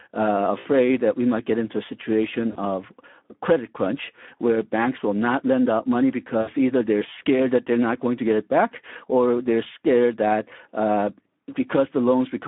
uh, afraid that we might get into a situation of credit crunch where banks will not lend out money because either they're scared that they're not going to get it back or they're scared that uh, because the loans become